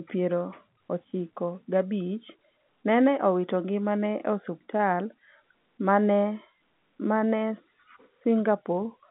piero chiko gi abich nene owiti ngimane e osiptal manen Singerpo